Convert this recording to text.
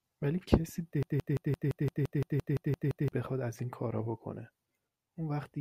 ، ولی کسی دلش بخواد از اينكارا بكنه، اونوقت